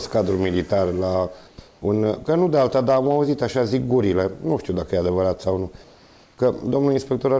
cadru militar la un, că nu de alta, dar am auzit așa zic gurile, nu știu dacă e adevărat sau nu, că domnul inspector ar